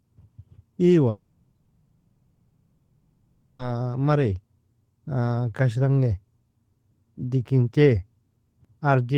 Iywa marai kashrangai dikintai arjai.